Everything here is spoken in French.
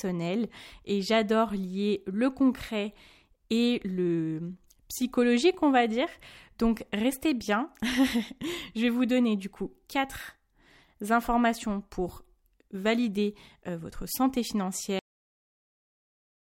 personnel et j'adore lier le concret et le, psychologique, on va dire. Donc restez bien. je vais vous donner du coup quatre informations pour valider euh, votre santé financière,